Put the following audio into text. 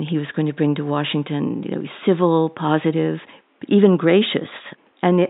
he was going to bring to Washington, you know, civil, positive, even gracious. And